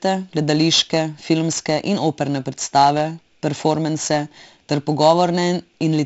gledališke, filmske in operne predstave, performanse ter pogovorne in